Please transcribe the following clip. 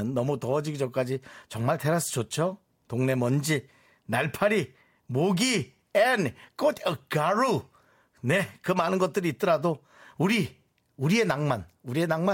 너무 더워지기 전까지 정말 테라스 좋죠? 동네 먼지, 날파리, 모기, 앤, 꽃, 어, 가루. 네, 그 많은 것들이 있더라도 우리, 우리의 낭만, 우리의 낭만